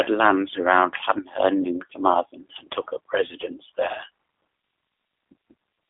lands around Llanherne, in Carmarthen, and took up residence there.